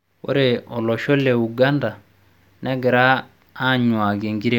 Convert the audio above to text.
Ore Olosho le Uganda negira aanyuaki